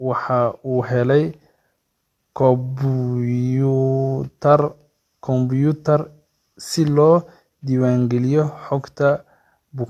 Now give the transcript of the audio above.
waxa uu helay kombuyuutar si loo diiwaan geliyo xogta